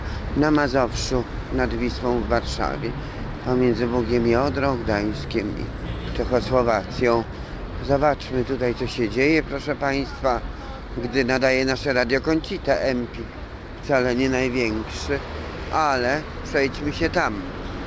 na Mazowszu nad Wisłą w Warszawie, pomiędzy Bogiem i Odrą, Gdańskiem i Czechosłowacją. Zobaczmy tutaj, co się dzieje, proszę Państwa, gdy nadaje nasze Radio MP, wcale nie największy, ale przejdźmy się tam.